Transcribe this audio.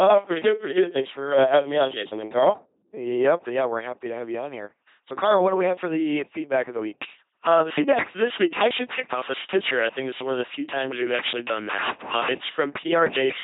Ah, uh, pretty good, pretty good. Thanks for uh, having me on, Jason and Carl. Yep, yeah, we're happy to have you on here. So, Carl, what do we have for the feedback of the week? Uh, the feedback this week, I actually picked off a Stitcher. I think this is one of the few times we've actually done that. Uh, it's from PRJ